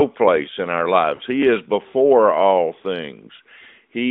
place in our lives. He is before all things. He